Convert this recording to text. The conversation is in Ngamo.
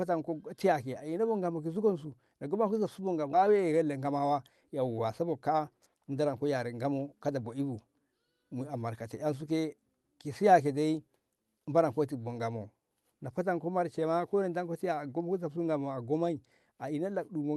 fatan ko tiya ke a ishe bo Ngamo ki zugon su na goman ko ki zub su a ishe a mo ngamawa yauwa sabo ka'a mo dolonko yare Ngamo bo'i bu a markate ensu na fatanko marshe ma ko na duko tiya a ishe ƴan su a ina lakɗu bo